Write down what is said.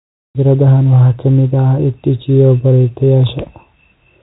Fikradahaan waxaa ka mid ah EdTech iyo bartayaasha